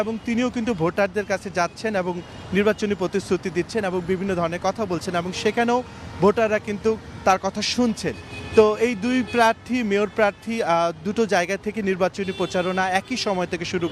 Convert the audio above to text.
এবং তিনিও কিন্তু ভোটারদের কাছে যাচ্ছেন এবং নির্বাচনী প্রতিশ্রুতি দিচ্ছেন এবং বিভিন্ন ধরনের কথা বলছেন এবং সেখানেও ভোটাররা কিন্তু তার কথা শুনছেন তো এই দুই প্রার্থী মেয়র প্রার্থী দুটো জায়গা থেকে নির্বাচনী প্রচারণা একই সময় থেকে শুরু